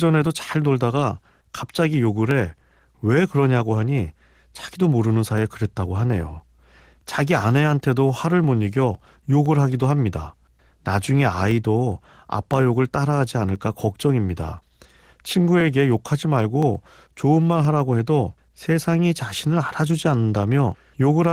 전에도 잘 놀다가 갑자기 욕을 해. 왜 그러냐고 하니 자기도 모르는 사이에 그랬다고 하네요. 자기 아내한테도 화를 못 이겨 욕을 하기도 합니다. 나중에 아이도 아빠 욕을 따라하지 않을까 걱정입니다. 친구에게 욕하지 말고 좋은 말 하라고 해도 세상이 자신을 알아주지 않는다며 욕을